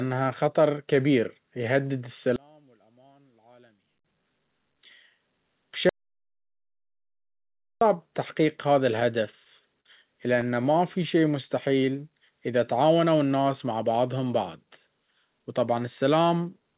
لأنها خطر كبير يهدد السلام والأمان العالمي بشكل الصعب تحقيق هذا الهدف الى انه ما شي مستحيل اذا تعاونو الناس معى بعضهم بعض.